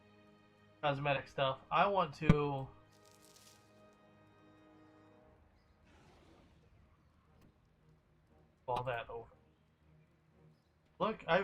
cosmetic stuff. I want to... All that over. Look, I've